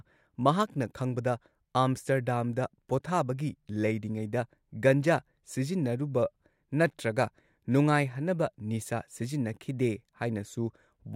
ꯃꯍꯥꯛꯅ ꯈꯪꯕꯗ ꯑꯥꯝꯁ꯭ꯇꯔꯗꯥꯝꯗ ꯄꯣꯊꯥꯥꯕꯒꯤ ꯂꯩꯔꯤꯉꯩꯗ ꯒꯟꯖꯥ ꯁꯤꯖꯤꯟꯅꯔꯨꯕ ꯅꯠꯇ꯭ꯔꯒ ꯅꯨꯡꯉꯥꯏꯍꯟꯅꯕ ꯅꯤꯁꯥ ꯁꯤꯖꯤꯟꯅꯈꯤꯗꯦ ꯍꯥꯏꯅꯁꯨ